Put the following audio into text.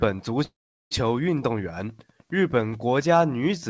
本足球运动员，日本国家女子